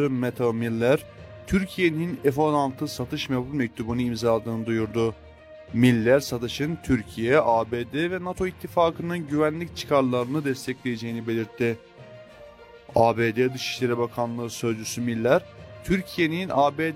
Meta Miller, Türkiye'nin F-16 satış mevzu mektubunu imzaladığını duyurdu. Miller, satışın Türkiye, ABD ve NATO ittifakının güvenlik çıkarlarını destekleyeceğini belirtti. ABD Dışişleri Bakanlığı Sözcüsü Miller, Türkiye'nin ABD'den